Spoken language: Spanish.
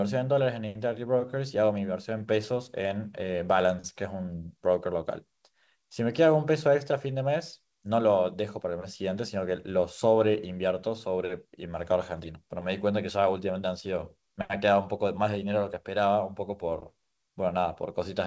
inversión en dólares en Interactive Brokers y hago mi inversión en pesos en eh, Balance, que es un broker local. Si me queda algún peso extra a fin de mes, no lo dejo para el mes siguiente, sino que lo sobreinvierto sobre el mercado argentino. Pero me di cuenta que ya últimamente han sido, me ha quedado un poco más de dinero de lo que esperaba, un poco por, bueno, nada, por cositas